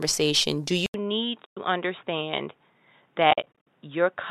conversation, do you need to understand that your